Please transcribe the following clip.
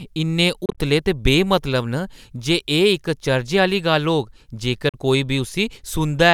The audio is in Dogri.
इन्ने उतले ते बेमतलब न जे एह्‌ इक चर्जै आह्‌ली गल्ल होग जेकर कोई बी उस्सी सुनदा